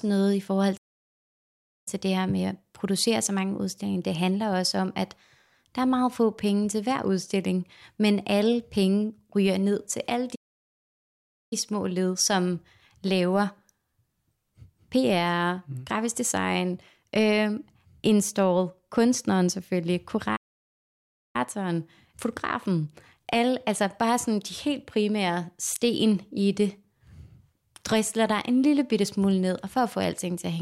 noget i forhold til det her med at producere så mange udstillinger. Det handler også om, at der er meget få penge til hver udstilling, men alle penge ryger ned til alle de små led, som laver PR, mm. grafisk design, øh, install, kunstneren selvfølgelig, kuratoren, fotografen. Alle, altså bare sådan de helt primære sten i det, drisler dig en lille bitte smule ned, og for at få alting til at